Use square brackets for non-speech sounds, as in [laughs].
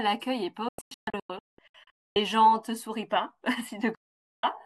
l'accueil est pas aussi chaleureux. Les gens te sourient pas [laughs] s'ils te pas.